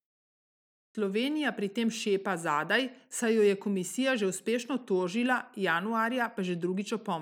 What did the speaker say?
Slovenija pri tem šepa zadaj, saj jo je komisija že uspešno tožila, januarja pa že drugič